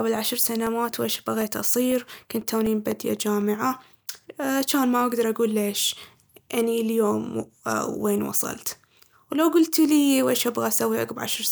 قبل عشر سنوات ويش بغيت أصير، كنت توني مبدية جامعة، جان ما أقدر أقول ليش أني اليوم وين وصلت. ولو قلتوا ليي ويش أبغى أسوي عقب عشر